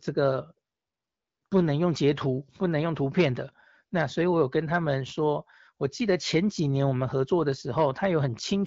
这个不能用截图，不能用图片的。那所以我有跟他们说，我记得前几年我们合作的时候，他有很清